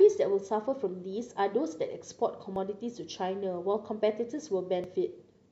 that will suffer from this are those that export commodities to China while competitors will benefit